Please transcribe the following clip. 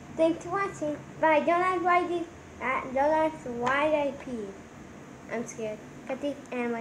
Thanks for watching. Bye. Don't ask why these, uh, don't ask why I pee. I'm scared. Got